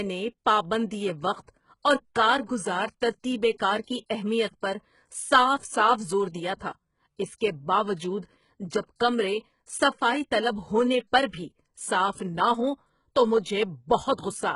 نے پابندیِ وقت اور کار گزار ترتیبِ کار کی اہمیت پر صاف صاف زور دیا تھا۔ اس کے باوجود، جب کمرے صفائی طلب ہونے پر بھی صاف نہ ہوں تو مجھے بہت غصہ